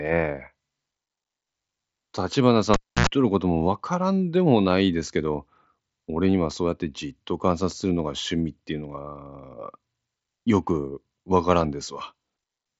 ね。立花さとることもわからんでもないですけど、俺にはそうやってじっと観察するのが趣味っていうのが、よくわからんですわ。